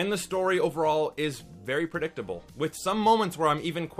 And the story overall is very predictable, with some moments where I'm even